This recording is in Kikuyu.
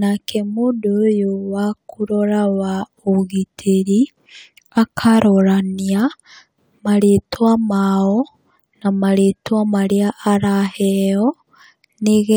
nake mũndũ ũyũ wakũrora ũgitĩri akarora nĩya marĩtwa mao na marĩtwa marĩa araheo